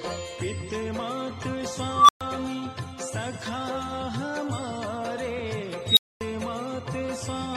पिता मात स्वामी सखा हमारे मात